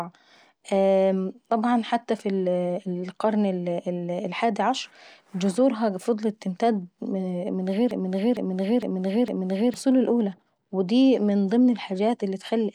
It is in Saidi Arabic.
طبعا حتى في القرن الاحداشر جورها فضلت تمتد من غير للفصول الاولى. ودي من ضمن الحاجات اللي تخلي